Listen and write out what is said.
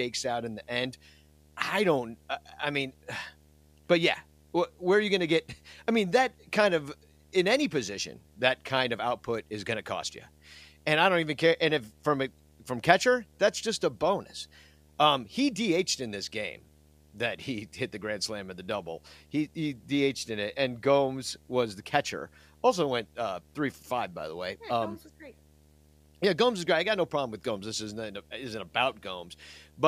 shakes out in the end. I don't. Uh, I mean, but yeah, where are you going to get? I mean, that kind of in any position, that kind of output is going to cost you. And I don't even care. And if from a, from catcher, that's just a bonus. Um, he DH'd in this game that he hit the grand slam and the double. He he DH'd in it, and Gomes was the catcher. Also went uh, three for five, by the way. Yeah, um, Gomes was great. Yeah, Gomes is great. I got no problem with Gomes. This isn't isn't about Gomes,